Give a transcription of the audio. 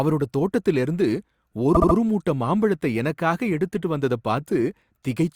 அவரோட தோட்டத்துலேர்ந்து ஒரு மூட்ட மாம்பழத்தை எனக்காக எடுத்துட்டு வந்தத பாத்து திகைச்சு